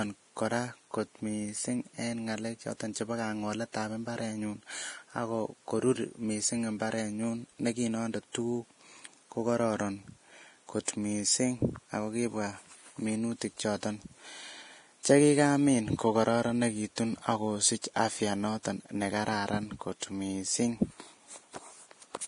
kora kot mising en ng'alek choton chebo kang'olet ab mbarenyun ak korur mising mbarenyun ne kin onde tuguk ko kororon kot miisng ago kibwa minutik choton che kigamin kokororonegitun ak kosich afya noton ne kararan kot mising.